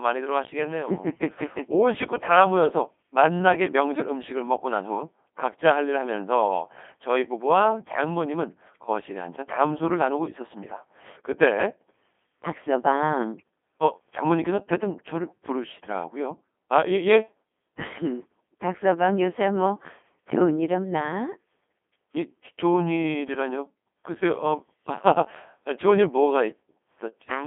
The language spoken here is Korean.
많이 들어가시겠네요. 온 식구 다 모여서 만나게 명절 음식을 먹고 난 후 각자 할일 하면서 저희 부부와 장모님은 거실에 앉아 담소를 나누고 있었습니다. 그때 박서방 어 장모님께서 대뜸 저를 부르시더라고요. 아 예. 예? 박서방 요새 뭐 좋은 일 없나? 예, 좋은 일이라뇨? 글쎄요, 어, 좋은 일 뭐가 있었지?